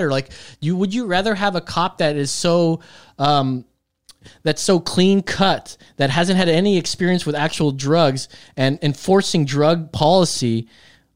Like, you would you rather have a cop that is so um, that's so clean cut that hasn't had any experience with actual drugs and enforcing drug policy